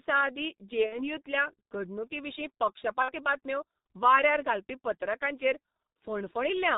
आदीं जे. यू. तल्या घडणुकांविशीं पक्षपाती बातम्यो वाऱ्यार घालपी पत्रकारांचेर फणफणिल्लें हांव.